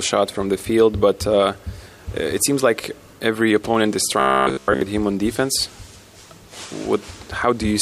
shot from the field, but uh, it seems like every opponent is trying to target him on defense. what, how do you